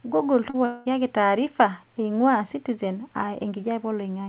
google toponikiaki taarifa eing'ua citizen aa enkijape olaing'ang'e